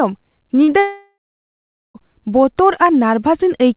ᱧᱤᱫᱟᱹ ᱵᱚᱛᱚᱨ ᱟᱨ ᱱᱟᱨᱵᱷᱟᱥᱤᱧ